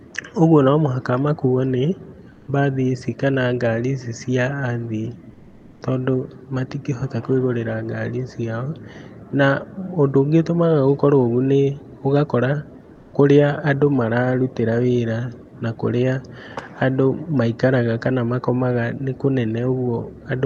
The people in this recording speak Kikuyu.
ũguo no mũhaka makuo nĩ mbathi ici kana ngari ici cia athii tondũ matingĩhota kũĩgũrĩra ngari ciao. Na ũndũ ũngĩ ũtũmaga gũkorwo ũguo nĩ ũgakora kũrĩa andũ mararutĩra wĩra, na kũrĩa andũ maikaraga kana makomaga nĩ kũnene ũguo andũ